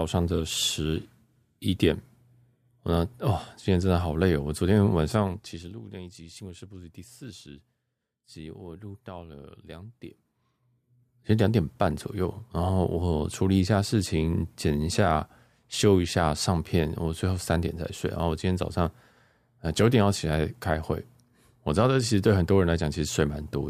上的十一点。我呢，今天真的好累哦！我昨天晚上其实录那一集新闻是不是第四十集，我录到了两点，其实两点半左右。然后我处理一下事情，剪一下、修一下上片。我最后三点才睡。然后我今天早上呃九点要起来开会。我知道，这其实对很多人来讲，其实睡蛮多，